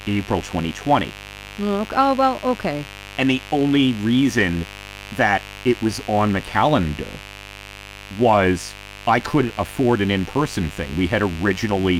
april 2020 oh, oh well okay and the only reason that it was on the calendar was I couldn't afford an in person thing. We had originally